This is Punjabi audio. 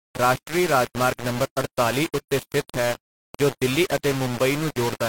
ਰਾਸ਼ਟਰੀ ਰਾਜਮਾਰਗ ਨੰਬਰ ਅੜਤਾਲੀ ਉੱਤੇ ਸਥਿਤ ਹੈ ਜੋ ਦਿੱਲੀ ਅਤੇ ਮੁੰਬਈ ਨੂੰ ਜੋੜਦਾ